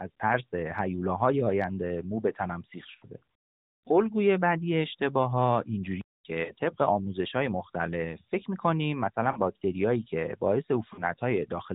از ترس هیولاهای آینده مو به تنم سیخ شده الگوی بعدی اشتباه ها اینجوریه که طبق آموزش های مختلف فکر میکنیم مثلا باکتریایی که باعث عفونت های داخل